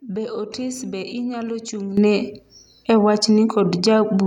be Otis be inyalo chung'ne e wachni kod jabura